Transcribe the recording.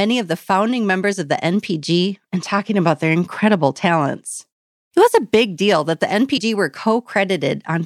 many of the founding members of the NPG and talking about their incredible talents. It was a big deal that the NPG were co credited on